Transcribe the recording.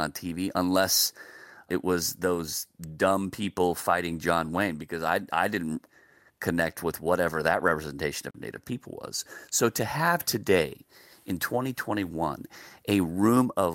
on TV unless it was those dumb people fighting John Wayne because I I didn't connect with whatever that representation of native people was. So to have today in 2021 a room of